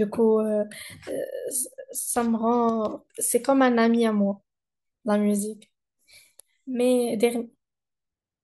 Du coup, euh, euh, ça me rend, c'est comme un ami à moi, la musique. Mais derni-